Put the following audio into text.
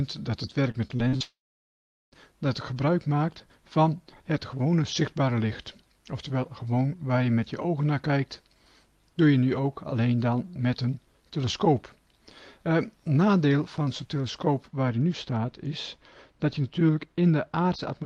dat het werkt met lenzen dat het gebruik maakt van het gewone zichtbare licht. Oftewel gewoon waar je met je ogen naar kijkt, doe je nu ook alleen dan met een telescoop. Uh, nadeel van zo'n telescoop waar hij nu staat is dat je natuurlijk in de aardse atmosfeer